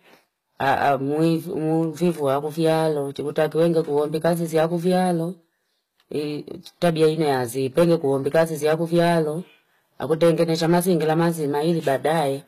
umuivi, umuifivu wakufialo. Chikutakiwe nge kuhombi kazi zia wakufialo. Tabia inayazi, penge kuhombi kazi zia wakufialo. Hakute ngenesha mazi ingla mazima, hibi badai,